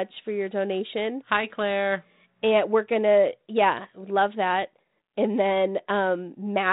much for your donation. Hi, Claire. And we're gonna, yeah, love that. And then um,